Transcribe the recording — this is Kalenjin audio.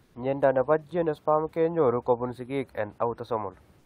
Mnyondo nebo geniospasm kenyoru kobun sigiiken autosomal